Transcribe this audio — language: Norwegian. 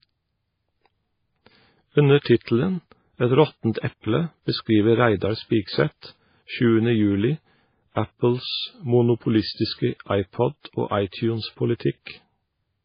Under tittelen «Et råttent eple» beskriver Reidar Spigseth 7. juli Apples monopolistiske iPod- og iTunes-politikk.